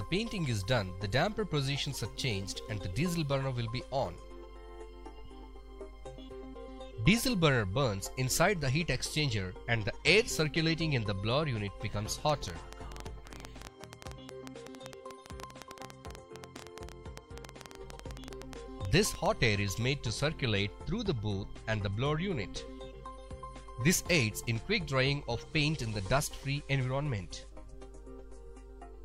painting is done, the damper positions are changed and the diesel burner will be on. Diesel burner burns inside the heat exchanger and the air circulating in the blower unit becomes hotter. This hot air is made to circulate through the booth and the blower unit. This aids in quick drying of paint in the dust-free environment.